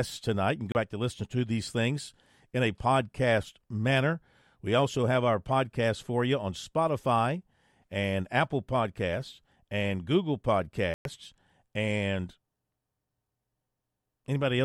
guests tonight. You can go back to listen to these things in a podcast manner. We also have our podcast for you on Spotify and Apple Podcasts and Google Podcasts and Anybody